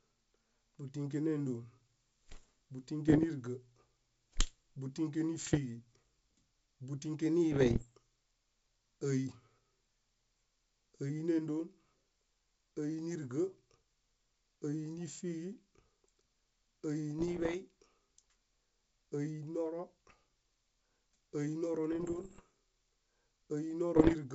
bútĩken néndon, bútĩken níriga, bútĩken nífiġi, bútĩken niḃey, ái, áinendon, áineriga, áinifiġi, ái niḃey, ái noro, ái noro néndon, ái noro níriga,